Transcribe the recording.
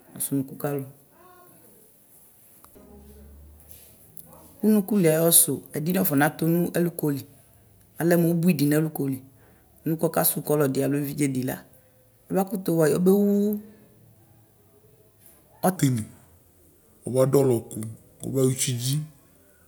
ʋnʋkʋ kalu ʋnʋkʋli ayʋ ɔsʋ ɛdini afɔnatunʋ ɛlʋkoki alɛ mʋ ʋbʋi di nʋ ɛlʋkoli ʋnokʋ ɔkasʋ ko ɔlɔdi alʋ evidzedila ɔba kato wayi ɔbewʋ ɔtiti ɔbadʋ ɔlɔkʋ kɔbayɔ itsudzi